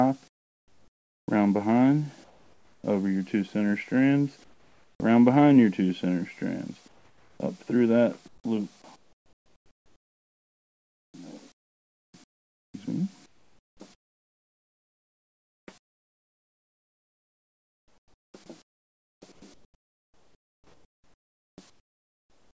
top, round behind, over your two center strands, around behind your two center strands, up through that loop.